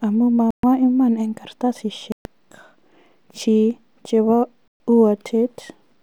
amu ma mwa iman eng Kartasiyek chiik chebo uatet